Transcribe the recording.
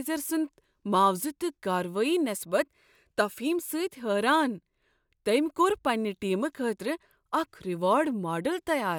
سند معاوضہٕ تہٕ کاروٲیی نسبت تفہیم سۭتۍ حیران۔ تٔمۍ کوٚر پننہ ٹیمہ خٲطرٕ اکھ ریوارڈ ماڈل تیار۔